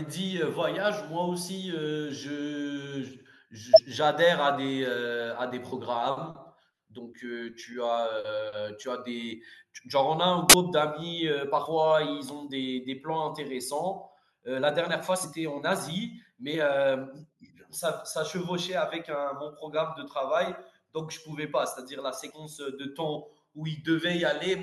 dit euh, voyage, moi aussi euh, je je- j'adhère à des euh, à des programmes. Donc euh, tu as euh, tu as des tu- genre on a un groupe d'amis euh, parfois ils ont des des plans intéressants. Euh, la dernière fois c'était en Asie, mais euh, ça ça chevauchait avec un mon programme de travail, donc je pouvais pas, c'est-à-dire la séquence de temps où ils devaient y aller,